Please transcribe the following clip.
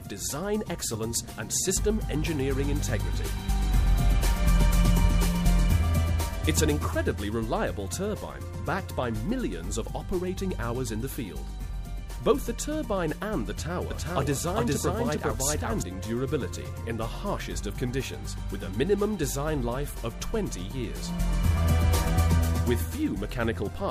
of design excellence and system engineering integrity. It's an incredibly reliable turbine, backed by millions of operating hours in the field. Both the turbine and the tower are designed to provide outstanding durability in the harshest of conditions, with a minimum design life of 20 years with few mechanical